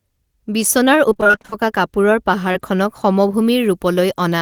বিচনাৰ ওপৰত থকা কাপোৰৰ পাহাৰখনক সমভূমিৰ ৰূপলৈ অনা